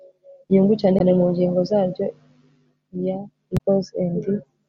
inyungu cyane cyane mu ngingo zaryo iya Articles and